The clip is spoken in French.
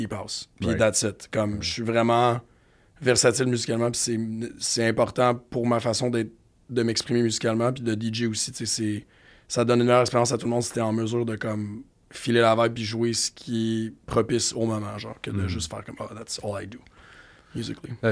house. Puis that's it. Comme je suis vraiment versatile musicalement puis c'est, c'est important pour ma façon d'être de m'exprimer musicalement puis de DJ aussi, tu sais ça donne une meilleure expérience à tout le monde si t'es en mesure de comme filer la vibe puis jouer ce qui propice au moment genre que de mm. juste faire comme ah, that's all I do musically. That's